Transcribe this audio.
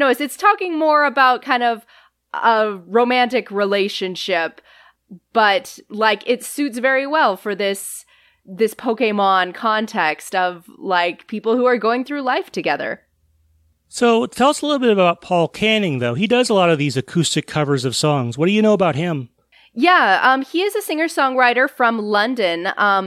notice it's talking more about kind of a romantic relationship, but like it suits very well for this this Pokemon context of like people who are going through life together. So tell us a little bit about Paul Canning, though. He does a lot of these acoustic covers of songs. What do you know about him? Yeah, um, he is a singer songwriter from London. Um,